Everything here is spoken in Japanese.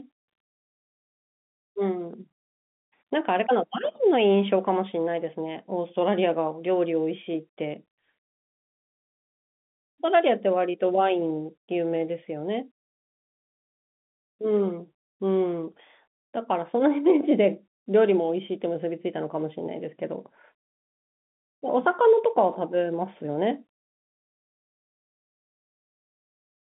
うん。なんかあれかな、ワインの印象かもしれないですね。オーストラリアが料理美味しいって。オーストラリアって割とワイン有名ですよね。うん。うん。だから、そのイメージで料理も美味しいって結びついたのかもしれないですけど。お魚とかを食べますよね。